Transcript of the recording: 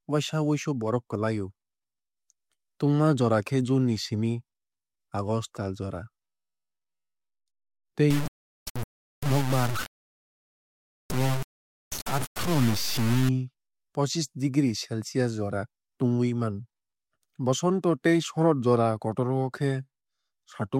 waisa weisu borof klai o. Tungma jora khe june ni simi august tal jora tei nokbar o atharoh ni simi pochish degree celcius jora tungui mano. Bosonto tei shorod jora kotor o khe satung